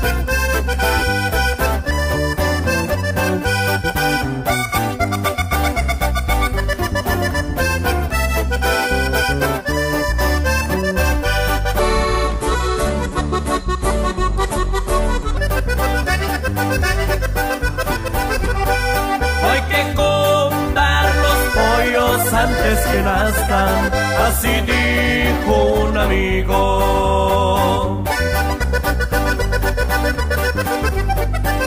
antes que nazcan, así dijo un amigo.